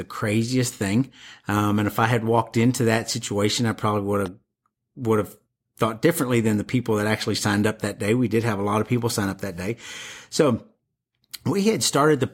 craziest thing. Um, and if I had walked into that situation, I probably would have would have thought differently than the people that actually signed up that day. We did have a lot of people sign up that day, so we had started the